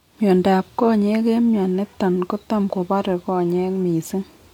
Miondab konyek en mioitani komatan kobare konyek mising